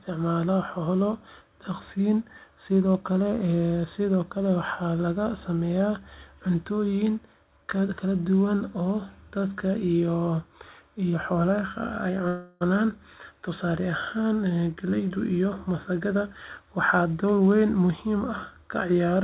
isticmaalaa xoolo daaqsin, sidoo kale waxaa laga sameeyaa cuntooyin kala duwan oo dadka iyo xoolahaba ay cunaan. Tusaale ahaan, galleyda iyo masagada waxay door muhiim ah ka ciyaaraan